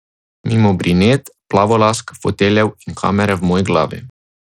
Mimo brinet, plavolask, foteljev in kamere v moji glavi.